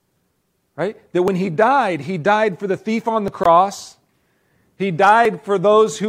Right? That when he died, he died for the thief on the cross. He died for those who